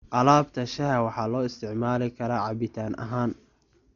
Alaabta shaaha waxaa loo isticmaali karaa cabitaan ahaan.